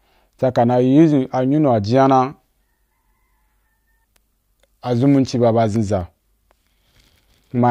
tsamunci ba ba zenza